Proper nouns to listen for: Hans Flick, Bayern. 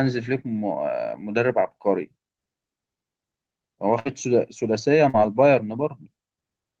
هانز فليك م- آه، مدرب عبقري هو واخد سدا- ثلاثيه مع البايرن برضه